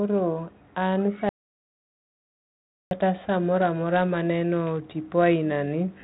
An sani kata samoro amora maneno tipo aina ni